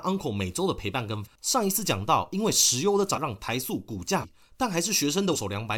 Uncle 每周的陪伴跟上一次讲到，因为石油的涨让台塑股价期，但还是学生的手两百